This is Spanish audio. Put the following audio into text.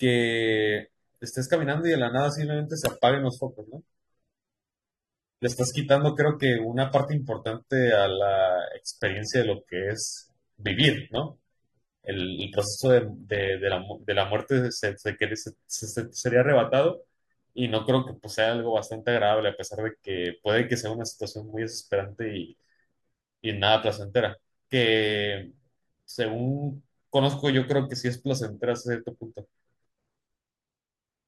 que estés caminando y de la nada simplemente se apaguen los focos, ¿no? Le estás quitando, creo que, una parte importante a la experiencia de lo que es vivir, ¿no? El, el proceso de, de- de la, mu- de la muerte se, se- que se- se- se- sería arrebatado y no creo que pues, sea algo bastante agradable, a pesar de que puede que sea una situación muy desesperante y, y nada placentera. Que según conozco, yo creo que sí es placentera a cierto punto.